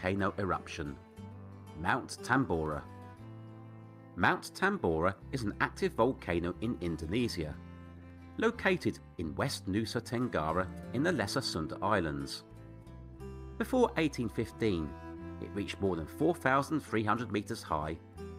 volcano eruption, Mount Tambora. Mount Tambora is an active volcano in Indonesia, located in West Nusa Tenggara in the Lesser Sunda Islands. Before 1815, it reached more than 4,300 metres high,